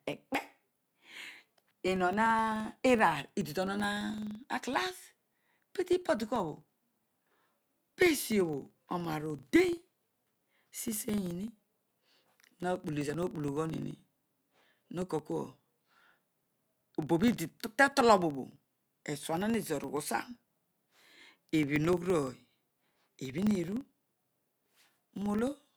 ekpe enon aar iraar arooy iaitonon a class pitipadikuabho pesiobho omaar oden isiseini ardina kpulu, ezoon hokpulu ghuahin nokool kua obobho idite toloro obho esuahaan ezoor ghusan ebhinogh rooy ebhin eru roolo